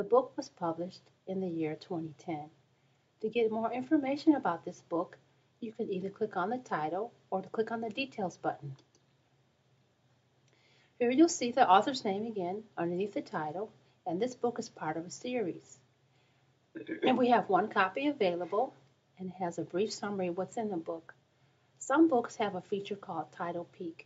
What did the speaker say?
The book was published in the year 2010. To get more information about this book, you can either click on the title or to click on the details button. Here you'll see the author's name again underneath the title and this book is part of a series. And we have one copy available and it has a brief summary of what's in the book. Some books have a feature called Title Peek.